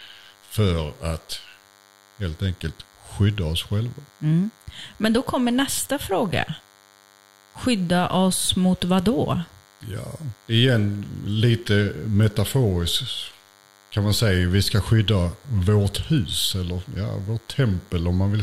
för att helt enkelt skydda oss själva. Mm. Men då kommer nästa fråga. Skydda oss mot vad då? Ja, igen lite metaforiskt kan man säga, vi ska skydda vårt hus eller ja, vårt tempel om man vill